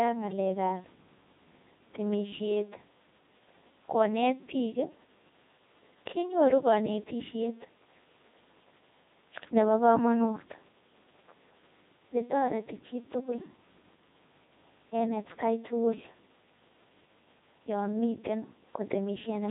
ak ng'alek ap temisiet konet biik kenyoru konetishet nebo komonut netoreti chitugul en atkai tugul yo miten kotemishe en